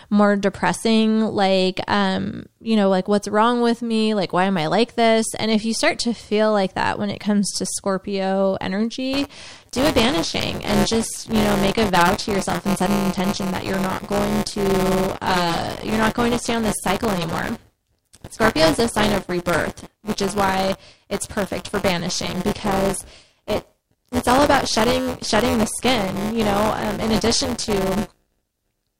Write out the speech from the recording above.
more depressing like um you know like what's wrong with me like why am i like this and if you start to feel like that when it comes to scorpio energy do a banishing and just you know make a vow to yourself and set an intention that you're not going to uh you're not going to stay on this cycle anymore Scorpio is a sign of rebirth, which is why it's perfect for banishing because it it's all about shedding shedding the skin, you know, um, in addition to